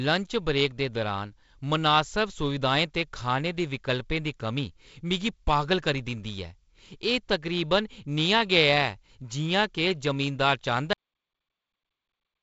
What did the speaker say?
Lunch break दे दुरान मनासब सुविधाएं ते खाने दे विकल्पें दी कमी मिगी पागल करी दिंदी ऐ। एह् तकरीबन नेहा गै ऐ जिʼयां के जमींदार चांह्‌दा